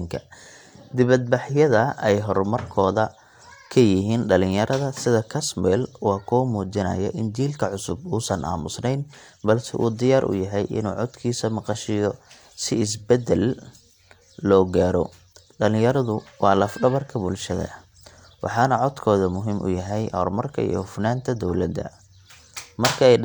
Dibadbaxyada ay hormuudka ka yihiin dhalinyarada sida Kasmuel waa kuwo muujinaya in jiilka cusub uusan aamusneyn, balse uu diyaar u yahay inuu codkiisa maqashiiyo si isbedel loo gaaro. Dhalinyaradu waa laf-dhabarka bulshada, waxaana codkooda muhiim u yahay horumarka iyo hufnaanta dowladda. Marka ay